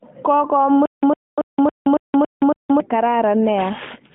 Kokomut kararan nea